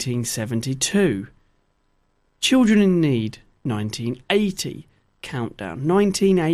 1972. Children in Need, 1980. Countdown,